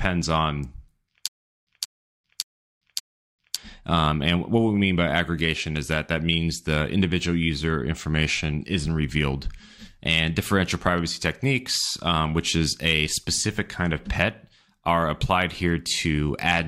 depends on Um, and what we mean by aggregation is that that means the individual user information isn't revealed. And differential privacy techniques, um, which is a specific kind of pet, are applied here to add